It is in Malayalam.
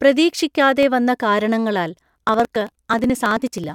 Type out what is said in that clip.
പ്രതീക്ഷിക്കാതെ വന്ന കാരണങ്ങളാൽ അവർക്ക് അതിന് സാധിച്ചില്ല .